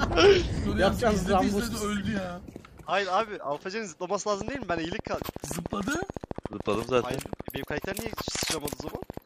Yapacağız izledi Rambo. izledi öldü ya. Hayır abi Alfacan'ın zıplaması lazım değil mi? Ben iyilik kal. Zıpladı. Zıpladım zaten. Hayır, benim karakter niye sıçramadı o zaman?